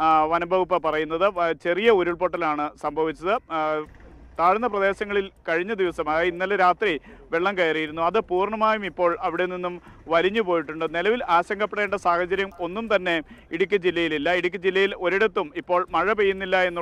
വനംവകുപ്പ് പറയുന്നത് ചെറിയ ഉരുൾപൊട്ടലാണ് സംഭവിച്ചത് താഴ്ന്ന പ്രദേശങ്ങളിൽ കഴിഞ്ഞ ദിവസം അതായത് ഇന്നലെ രാത്രി വെള്ളം കയറിയിരുന്നു അത് പൂർണ്ണമായും ഇപ്പോൾ അവിടെ നിന്നും വലിഞ്ഞു പോയിട്ടുണ്ട് നിലവിൽ ആശങ്കപ്പെടേണ്ട സാഹചര്യം ഒന്നും തന്നെ ഇടുക്കി ജില്ലയിലില്ല ഇടുക്കി ജില്ലയിൽ ഒരിടത്തും ഇപ്പോൾ മഴ പെയ്യുന്നില്ല